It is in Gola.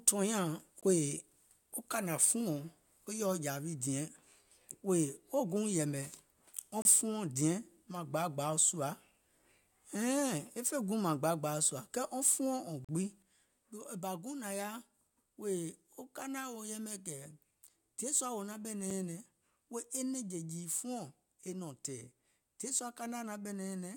tɔ̀ɔ̀nyaȧŋ wèè wo kȧnȧ fuɔɔ̀ŋ wo yɔ̀ɔ jȧȧ wì diɛŋ wèè wo guùŋ yɛ̀mɛ̀ wɔŋ fuɔɔ̀ŋ diɛŋ maŋ gbaagbaa sùȧ, hɛ̀ɛɛ̀ŋ, e fè guùŋ maŋ gbaagbaa sùà kɛɛ wɔŋ fuɔɔ̀ŋ gbiŋ, e bȧ guùŋ nȧŋ yaȧ wèè wo kanaȧ wo yɛmɛ̀ kɛ̀ dièsɔa naŋ ɓɛ̀nɛ̀ŋ nyɛ̀nɛŋ wèè e nɛ̀ŋjè jìì fuɔɔ̀ŋ e nɔ̀ŋ tɛ̀ɛ̀, dièsɔa kanaȧ naŋ ɓɛ̀nɛ̀ŋ nyɛ̀nɛŋ